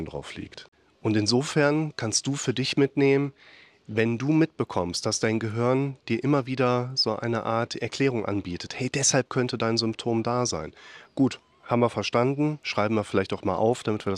drauf liegt. Und insofern kannst du für dich mitnehmen, wenn du mitbekommst, dass dein Gehirn dir immer wieder so eine Art Erklärung anbietet, hey, deshalb könnte dein Symptom da sein. Gut, haben wir verstanden, schreiben wir vielleicht auch mal auf, damit wir das